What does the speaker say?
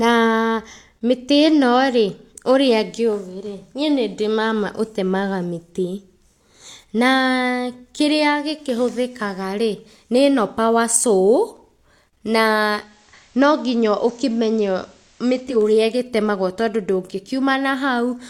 na mĩtĩ ĩno rĩ, ũrĩa ngĩũĩ rĩ, niĩ nĩndĩ mama ũtemaga mĩtĩ. Na kĩrĩa gĩkĩhũthĩkaga rĩ, nĩ ĩno power saw, na nonginya ũkĩmenye mĩtĩ ũrĩa ĩgĩtemagwo tondũ ndũngĩkiuma nahau